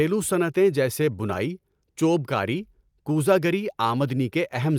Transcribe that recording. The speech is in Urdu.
گھریلو صنعتیں جیسے بُنائی، چوب کاری، کوزہ گری آمدنی کے اہم